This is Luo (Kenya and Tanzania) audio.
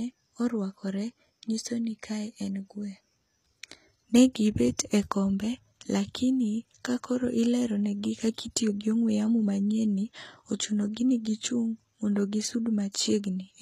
oruakore, nyiso ni kae en gweng'. Ne gibet ekombe lakini ka koro ilero negi kaka itiyo gi ong'we yamo manyien ni, ochuno gi ni gichung mondo gisud machiegni